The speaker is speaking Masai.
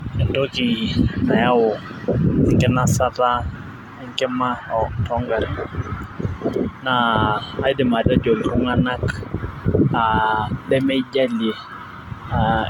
entoki nayau enkinosata enkima too garin naa aidimatejo iltunganak lemeijalie